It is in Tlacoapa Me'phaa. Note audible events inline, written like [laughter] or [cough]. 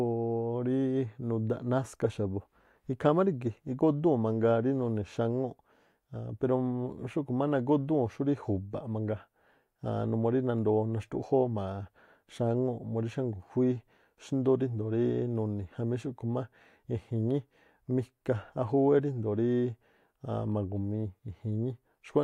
tikhoo- ríí nudaꞌ náska xa̱bu̱ ikhaa má rígi̱ ikódúu̱n rí nuni̱ xaŋúu̱ꞌ pero [unintelligible] xúꞌkhu̱ má nagódúu̱ xúrí ju̱ba̱ mangaa numuu rí nandoo naxtuꞌjóó jma̱a xáŋúu̱ꞌ murí xángu̱juíí xndú ríndoo̱ rí nuni̱ jamí xúꞌkhu̱ má e̱ji̱nñí, mijka ajúwé ríjndoo ma̱gumii i̱iji̱ñí. Xkua̱ꞌnii